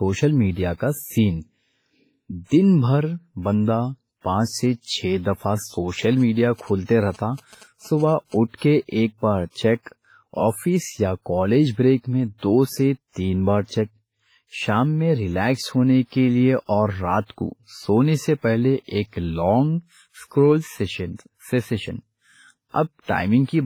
سوشل میڈیا کا سین دن بھر بندہ پانچ سے چھے دفعہ سوشل میڈیا کھولتا رہتا صبح اٹھ کے ایک بار چیک، آفس یا کالج بریک میں دو سے تین بار چیک، شام میں ریلیکس ہونے کے لیے اور رات کو سونے سے پہلے ایک لانگ سکرول سیشن اب ٹائمنگ کی